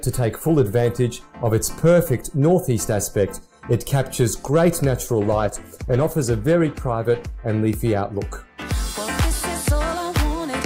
to take full advantage of its perfect northeast aspect, it captures great natural light and offers a very private and leafy outlook.